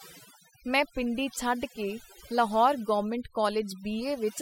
ਮੈਂ ਪਿੰਡੀ ਛੱਡ ਕੇ Lahore government college B. A. Which